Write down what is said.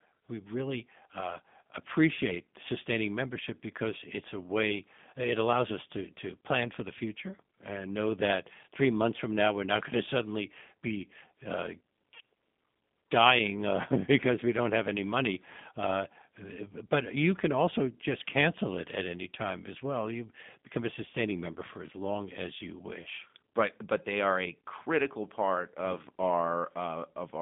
we really uh, appreciate sustaining membership because it's a way it allows us to to plan for the future and know that three months from now we're not going to suddenly be uh, dying uh, because we don't have any money but you can also just cancel it at any time as well. You become a sustaining member for as long as you wish. But but they are a critical part of our uh, of